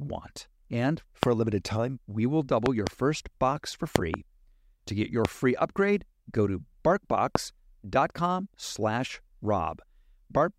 want. And for a limited time, we will double your first box for free. To get your free upgrade, go to barkbox.com slash rob.